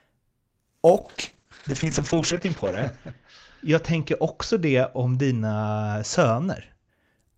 Och det finns en fortsättning på det. Jag tänker också det om dina söner.